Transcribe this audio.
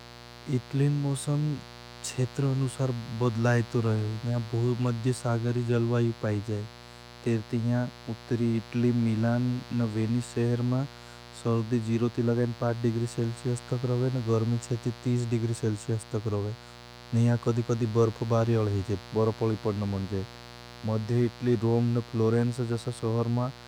इटलीन मोसं छेत्र अनुसार बदलायतो रहे है। यहाँ बहुत मद्धी सागरी जलवायू पाई जाए। तेरे ती यहाँ उत्री इटली, मिलान और वेनिष सेहर मां, सर्धी जीरो ती लगाएं, पाट डिग्री सेल्शी अस्थाक रोवे, गर्मी छेती टीस डिग्री सेल्शी अस्थाक रोवे। यहाँ कदी कदी बर्फ बारी अलही चे, बर्फ पली पर न मन जे। मद्धी इटली, रोम न फ्लोरेंस जसा सहर मां,